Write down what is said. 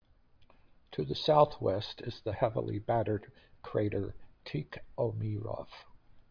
To the southwest is the heavily battered crater Tikhomirov.